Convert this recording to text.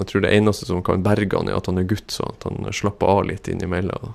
Jeg tror det eneste som kan berge han er at han er gutt sånn at han slapper av litt innimellom, da.